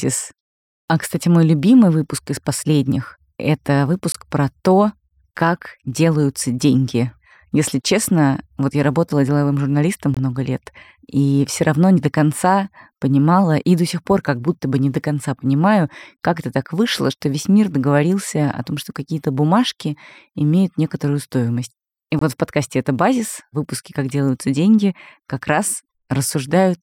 базис. А, кстати, мой любимый выпуск из последних — это выпуск про то, как делаются деньги. Если честно, вот я работала деловым журналистом много лет, и все равно не до конца понимала, и до сих пор как будто бы не до конца понимаю, как это так вышло, что весь мир договорился о том, что какие-то бумажки имеют некоторую стоимость. И вот в подкасте «Это базис», выпуске «Как делаются деньги» как раз рассуждают